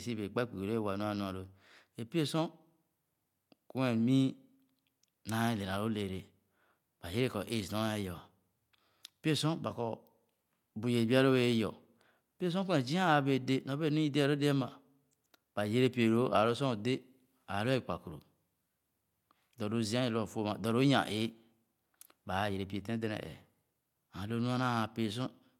sibe kpɛ kpuezi lõ e´wa nu zuma lõ Pye-sor, kwene mii, naa ye le na lõõ leele, ba yere dee kɔ AIDS nɔ aa ye yɔ´a. Pye-sor ba kɔ bu ye bia lõõ béé ye yɔ. Pye-sor kwene zia aa´bèè dé nɔ bèè nu i dè alõõ déé amà, ba yere pie lõõ, ãã lõ sor o´dé, aa lõõ ékpakuru, dɔ lõõ zia é lu ã fõh ama, dɔ lõõ nya-éé, baa yere pie tɛn dɛdɛn-ee and lõ nu´a naa aa pèè sor